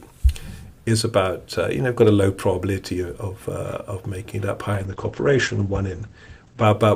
is about, uh, you know, got a low probability of, uh, of making it up higher in the corporation, one in, about